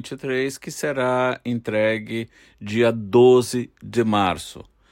2023, que será entregue dia 12 de março.